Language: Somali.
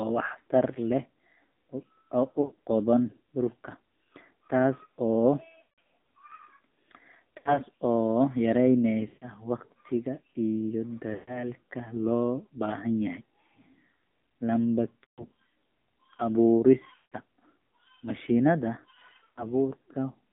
oo waxtar leh u qodaan dhulka, taas oo yareyneysa waqtiga iyo dadaalka loo baahan yahay. 2. **Abuurista**: Mashiinnada abuurka